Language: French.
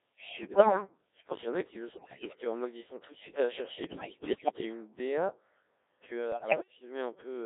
Je sais pas, hein. Je pense qu'il y en a qui le sont, c'est juste qu'en mode ils sont tout de suite à chercher une esthétique et une DA que à filmer un peu